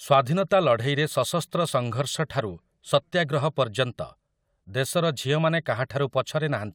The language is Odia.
ସ୍ୱାଧୀନତା ଲଢ଼େଇରେ ସଶସ୍ତ୍ର ସଂଘର୍ଷଠାରୁ ସତ୍ୟାଗ୍ରହ ପର୍ଯ୍ୟନ୍ତ, ଦେଶର ଝିଅମାନେ କାହାଠାରୁ ପଛରେ ନାହାନ୍ତି